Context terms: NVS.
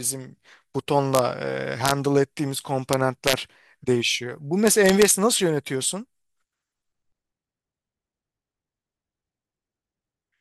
bizim butonla e, handle ettiğimiz komponentler değişiyor. Bu mesela NVS'i nasıl yönetiyorsun?